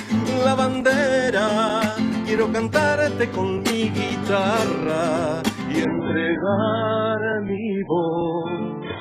la bandera, quiero cantarte con mi guitarra y entregar mi voz